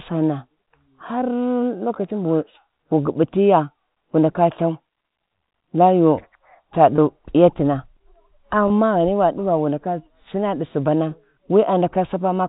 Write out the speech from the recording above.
usana har lokaci bu wu gubbtiyi wu ndaka lthau layu cadi p`iyatina, amma ghinawadiva wa ndaka sinadi di subuna wi a ndaka sapa ma